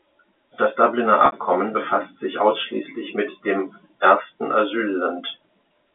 Das Dubliner Abkommen befasst sich ausschließlich mit dem ersten Asylland.